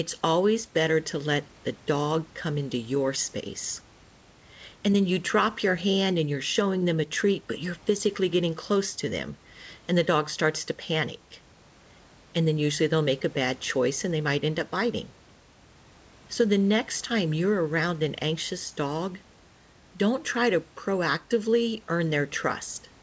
It's always better to let the dog come into your space. And then you drop your hand and you're showing them a treat, but you're physically getting close to them and the dog starts to panic. And then usually they'll make a bad choice and they might end up biting. So the next time you're around an anxious dog, don't try to proactively earn their trust.